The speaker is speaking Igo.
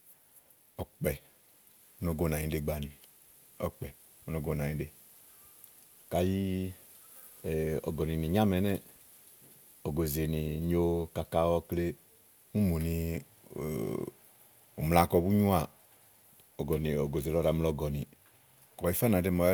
ɔ̀kpɛ̀, u no so nànyiɖe gbàa áni, ɔ̀kpɛ̀ u no so nanyiɖe kayi ɔ̀gɔ̀ninì nyòo ámi ɛnɛ́ɛ̀ ògòzénì nyòo kaka ɔkle úni mù mla kɔ bú nyuà ɔ̀gɔ̀nì, ògòzè lɔ ɖàa ɔkle úni mù ú mla kɔ bú nyuà ɔ̀gɔ̀nì, ógòzè lɔ ɖàa mla ɔ̀gɔ̀nì kayi ù yifá nanyiɖe màawu